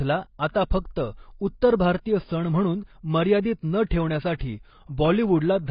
आता फक्त उत्तर भारतीय सण म्हणून मर्यादित न ठेवण्यासाठी बॉलिवुडला